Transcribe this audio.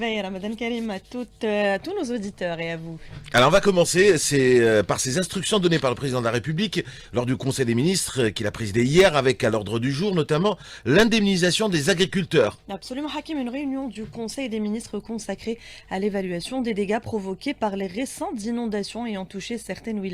Bey, Madame Karim, à, toutes, euh, tous nos auditeurs et à vous. Alors on va commencer c'est euh, par ces instructions données par le Président de la République lors du Conseil des ministres euh, qu'il a présidé hier avec à l'ordre du jour notamment l'indemnisation des agriculteurs. Absolument Hakim, une réunion du Conseil des ministres consacrée à l'évaluation des dégâts provoqués par les récentes inondations ayant touché certaines